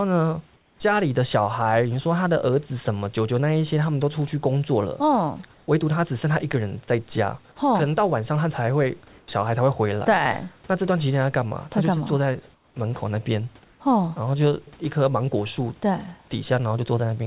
后呢，家里的小孩，你说他的儿子什么，舅舅那一些，他们都出去工作了，嗯，唯独他只剩他一个人在家，可能到晚上他才会小孩才会回来，对。那这段期间他干嘛？他就是坐在门口那边，哦，然后就一棵芒果树对底下，然后就坐在那边